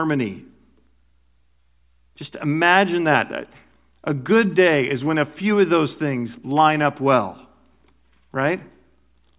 harmony. Just imagine that. A good day is when a few of those things line up well right?